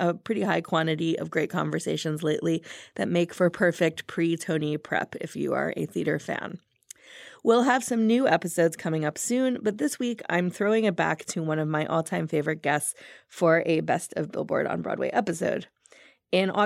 a pretty high quantity of great conversations lately that make for perfect pre Tony prep if you are a theater fan. We'll have some new episodes coming up soon, but this week I'm throwing it back to one of my all time favorite guests for a Best of Billboard on Broadway episode. In